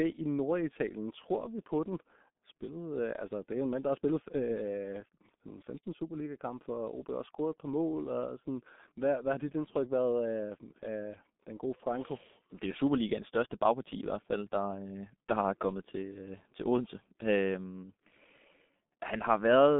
i Norditalien. Tror vi på den? Spillet, øh, altså, det er jo en mand, der har spillet øh, 15 Superliga-kamp for OB, og scoret et par mål. Og sådan. Hvad, hvad har dit indtryk været af, af den gode Franco? Jamen, det er jo Superligaens største bagparti i hvert fald, der, øh, der har kommet til, øh, til Odense. Øh, han har været,